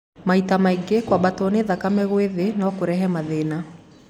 Mahinda mangĩ kwabato nĩ thakame kwĩ thĩ no kũrehe mathĩna.